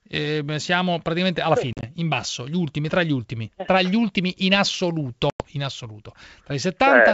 Eh, siamo praticamente alla fine, in basso, gli ultimi, tra gli ultimi, tra gli ultimi in assoluto, in assoluto tra i 70